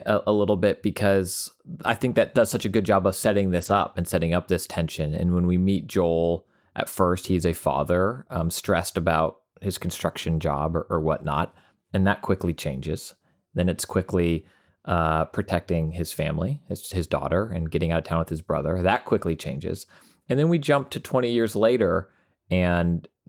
a, a, little bit because I think that does such a good job of setting this up and setting up this tension. And when we meet Joel at first, he's a father, um, stressed about his construction job or, or, whatnot. And that quickly changes. Then it's quickly uh, protecting his family, his, his daughter, and getting out of town with his brother. That quickly changes. And then we jump to 20 years later, and